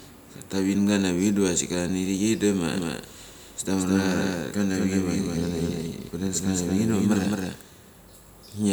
ta ma tamet kam acharotkidiva asik klan avichei de ma soamar klan avichei ma klan indipendens klan avichei. Kisnia